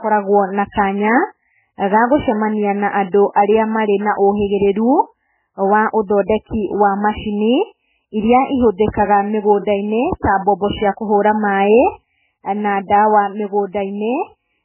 akoragwo na kanya ga gũcemania na andũ arĩa marĩ naũhĩgĩrĩru wa ũthondeki wa macini iria ihũthĩkaga mĩgũnda-inĩ ta mbombo cia kũhũra maĩ na ndawa mĩgũnda-inĩ